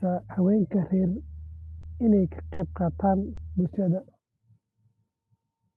haweenka rer inay ka qayb qaataan bulshada.